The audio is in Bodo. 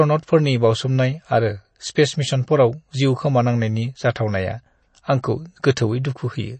एस्ट्र'न'टफोरनि बावसोमनाय आरो स्पेस मिशनफोराव जिउ खोमानांनायनि जाथावनाया आंखौ गोथौवै दुखु होयो।